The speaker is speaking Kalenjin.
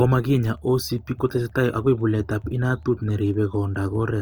ma kinya, OCP ko tesetai akoi buletab inatut ne ribe konda ak koret.